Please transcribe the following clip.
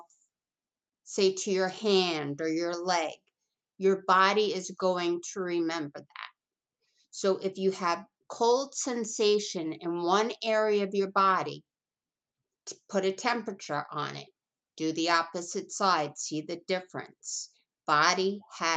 say to your hand or your leg, your body is going to remember that. So if you have cold sensation in one area of your body, put a temperature on it. Do the opposite side, see the difference. Body has,